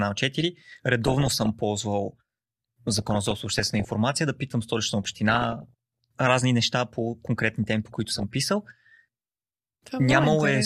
канал 4, редовно съм ползвал Закона за обществена информация, да питам Столична община разни неща по конкретни теми, по които съм писал. Това Нямало е